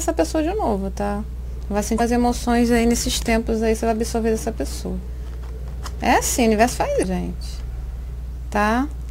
dessa pessoa de novo, tá? Vai sentir umas emoções aí nesses tempos aí, você vai absorver dessa pessoa. É assim, o universo faz gente. Tá?